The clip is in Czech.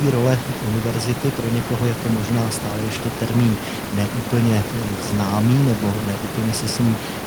role univerzity. Pro někoho je to možná stále ještě termín neúplně eh, známý nebo neúplně se s ním